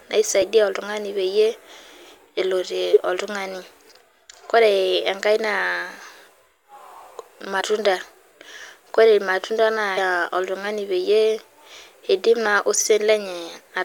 neisaidia oltungani peyie elotie oltungani. Kore engae naa ilmatunda, kore olmatunda naa oltungani peyie eidim naa osesen lenye